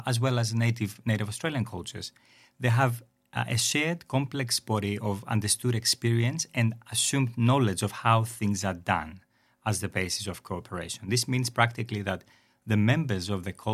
as well as native, native Australian cultures, they have uh, a shared complex body of understood experience and assumed knowledge of how things are done as the basis of cooperation. This means practically that the members of the